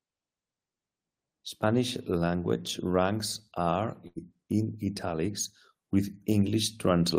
Spanish language ranks are in italics, with English